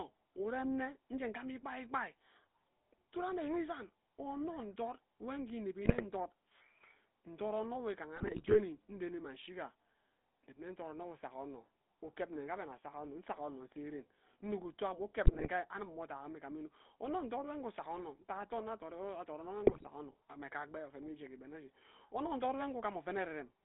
urem nne nje agimi igbai igbai duru anne enyeng isan onno ndort nwo nki inebii nne ndort ndort onno nwo igaha nne jeni ndene mma nshiga nneb nne ndort onno nwo usak onno ukeb nne nke abhe anna azak onno nsak onno nse ren nnuk utu am ukeb nne nke anim mme odai ayim igami innuk onno ndort enue usak onno ntak ate onno adort ri nwo ewe usak onno mme gha igabe oven nwo ije ke igben aje onno ndo nwo nje ugam oven ererem